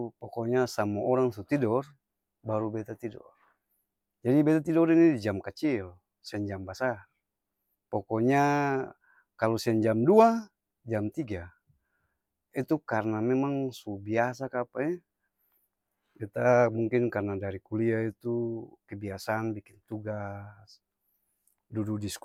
poko nya samua orang su tidor baru beta tidor, jadi beta tidor ini di jam kacil, seng jam basar, poko nya kalo seng jam dua, jam tiga itu karna memang su biasa kapa'ee? Beta mungkin karna dari kulia itu, kebiasaan bikin tugas dudu